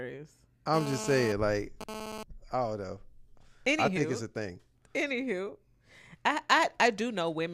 I'm just saying, like, I don't know. Anywho, I think it's a thing. Anywho, I, I I do know women